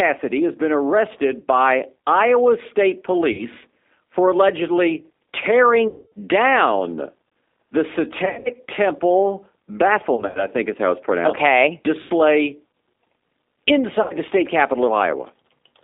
Cassidy has been arrested by Iowa State Police for allegedly tearing down the Satanic Temple Baphomet, I think is how it's pronounced. Okay. Display inside the state capitol of Iowa.